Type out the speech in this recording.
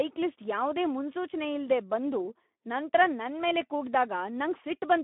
cyclist ಯಾವ್ದೇ ಮುನ್ಸೂಚನೆಯಿಲ್ದೆ ಬಂದು ನಂತ್ರ ನನ್ ಮೇಲೆ ಕೂಗಿದಾಗ ನಂಗ್ ಸಿಟ್